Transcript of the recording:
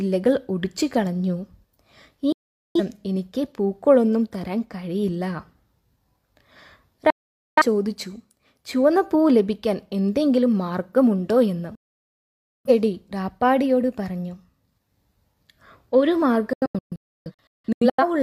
ചില്ലകൾ ഒടിച്ചു കളഞ്ഞു ഈ എനിക്ക് പൂക്കളൊന്നും തരാൻ കഴിയില്ല ചോദിച്ചു ചുവന്ന പൂ ലഭിക്കാൻ എന്തെങ്കിലും മാർഗമുണ്ടോ എന്ന് ചെടി റാപ്പാടിയോട് പറഞ്ഞു ഒരു മാർഗമുണ്ട് നിലാവുള്ളപ്പോൾ